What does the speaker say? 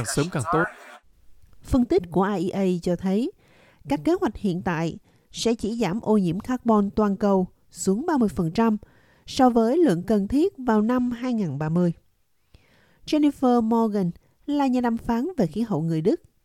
sớm càng tốt. Phân tích của IEA e cho thấy, các kế hoạch hiện tại sẽ chỉ giảm ô nhiễm carbon toàn cầu xuống 30% so với lượng cần thiết vào năm 2030. Jennifer Morgan là nhà đàm phán về khí hậu người Đức.